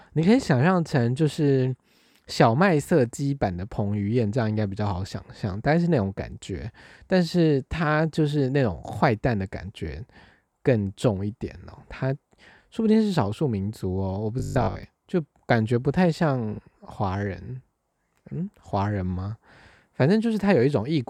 你可以想象成就是。小麦色肌版的彭于晏，这样应该比较好想象，但是那种感觉。但是他就是那种坏蛋的感觉更重一点哦。他说不定是少数民族哦，我不知道哎，就感觉不太像华人。嗯，华人吗？反正就是他有一种异